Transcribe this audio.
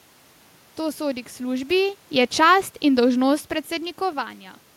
To sodi k službi, je čast in dolžnost predsednikovanja.